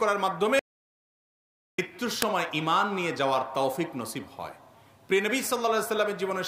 করার মাধ্যমে মৃত্যুর সময় ইমান নিয়ে যাওয়ার তৌফিক নসিব হয় প্রিয়নবী সাল্লা সাল্লামের জীবনের